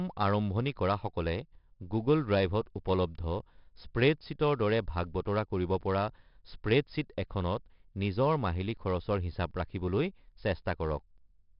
আৰম্ৱণি কৰাসকলে গুগল ড্ৰাইভত উপলব্ধ স্প্ৰেডশ্বীটৰ দৰে ভাগ বতৰা কৰিব পৰা স্প্ৰেডশ্বীট এখনত নিজৰ মাহিলী খৰচৰ হিচাপ ৰাখিবলৈ চেষ্টা কৰক।